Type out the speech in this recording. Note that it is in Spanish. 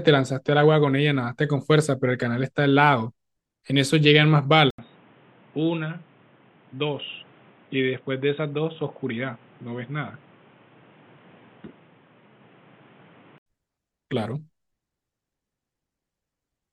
te lanzaste al agua con ella, nadaste con fuerza, pero el canal está helado. En eso llegan más balas. Una, dos. Y después de esas dos, oscuridad. No ves nada. Claro,